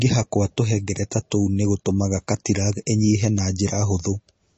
Kũingĩha kwa tuhengereta tũu nĩ gũtũmaga cartilage ĩnyihe na njĩra hũthũ.